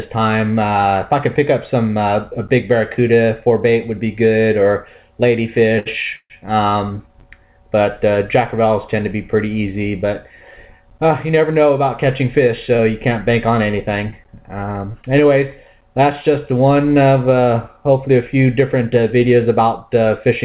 time. Uh, if I could pick up some uh, a big barracuda for bait would be good, or ladyfish. Um, but uh, tend to be pretty easy. But uh, you never know about catching fish, so you can't bank on anything. Um, anyways, that's just one of uh, hopefully a few different uh, videos about fishing